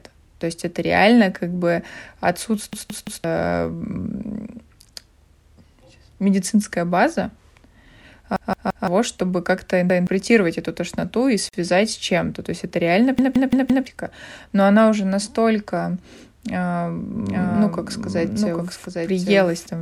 То есть это реально как бы отсутствует э, медицинская база, а, для того, чтобы как-то интерпретировать эту тошноту и связать с чем-то. То есть это реально психосоматика. Но она уже настолько а, ну, как сказать, приелась там